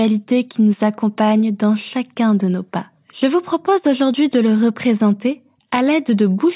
qui nous accompagne dans chacun de nos pas. Je vous propose aujourd'hui de le représenter à l'aide de bouchons